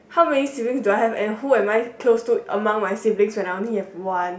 how many siblings do I have and how am I close to among my siblings when I'm only have one